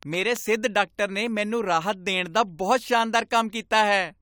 ਮੇਰੇ ਸਿੱਧ ਡਾਕਟਰ ਨੇ ਮੈਨੂੰ ਰਾਹਤ ਦੇਣ ਦਾ ਬਹੁਤ ਸ਼ਾਨਦਾਰ ਕੰਮ ਕੀਤਾ ਹੈ।